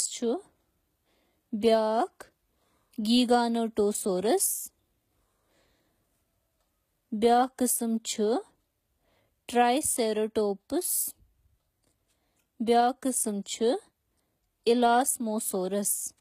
Pterodactyl, brontosaurus, diplodocus, stegosaurus, parasaurolophus, ankylosaurus, spinosaurus, velociraptor تہٕ brachiosaurus.